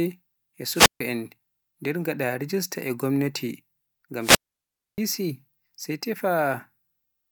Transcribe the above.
e surba'en, nden ngada rijista e gomnati. Ngam lasisi, sai tefe